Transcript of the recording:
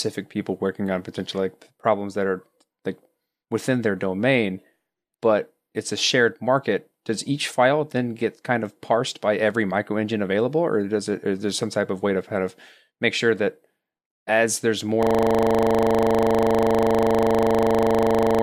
specific people working on potential like problems that are like within their domain, but it's a shared market. Does each file then get kind of parsed by every micro engine available, or does it? Is there some type of way to kind of make sure that as there's more